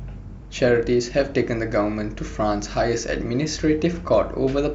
charities have taken the government to France's highest administrative court over the